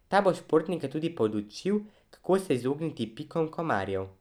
Ta bo športnike tudi podučil, kako se izogniti pikom komarjev.